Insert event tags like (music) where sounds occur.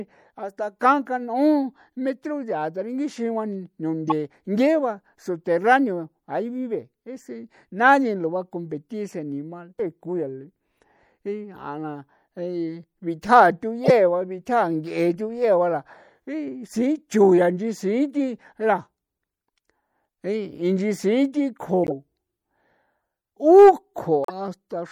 hasta kan kan'on metro yaa daringuixii nunthe nthe ba su ngigua subterráneo ahi vive ese nadie lo va competir ese animal eku yale (hesitation) bitha'a tuyee ba bitha'a ngee tuyee ba sii cho ngi ti sii nchi ti ra ntsisi thikjo ukjoko hasta